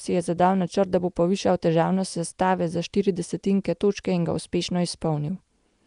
si je zadal načrt, da bo povišal težavnost sestave za štiri desetinke točke, in ga uspešno izpolnil.